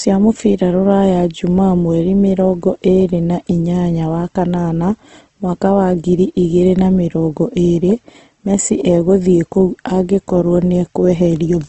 cia mũbira Rūraya Jumaa mweri mĩrongo ĩrĩ na inyanya wa kanana mwaka wa ngiri igĩrĩ na mĩrongo ĩrĩ. Mesi egũthiĩ kũũ angĩkorwo nĩekũeherio